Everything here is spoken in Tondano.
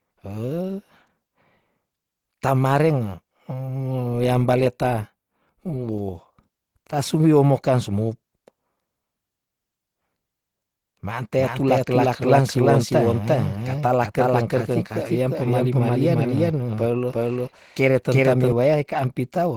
tamareng yambalio ta wuwu tasu mio mokan sumop, maante tula kela kerlang siwonte katala kerkeng kasih kwa wiam pemali malian pele kele tentami waya ka ampi tau